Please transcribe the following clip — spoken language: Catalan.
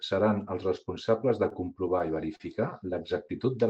seran els responsables de comprovar i verificar l'exactitud de